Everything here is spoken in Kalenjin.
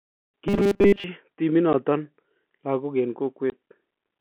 kirutechi timinoto lakok eng kokwet